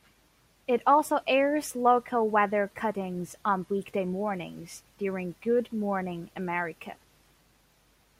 It also airs local weather cut-ins on weekday mornings during "Good Morning America".